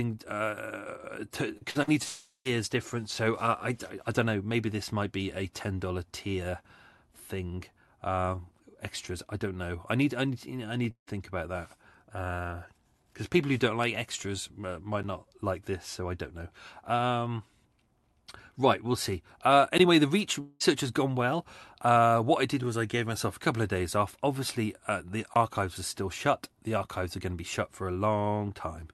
because uh, I need tiers different. So uh, I, I don't know. Maybe this might be a ten dollar tier thing. Uh, extras, I don't know. I need I need you know, I need think about that because uh, people who don't like extras uh, might not like this, so I don't know. Um, Right, we'll see. Uh, anyway, the reach research has gone well. Uh, what I did was I gave myself a couple of days off. Obviously, uh, the archives are still shut. The archives are going to be shut for a long time.